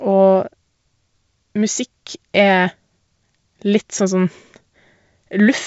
Og musikk er litt sånn som luft,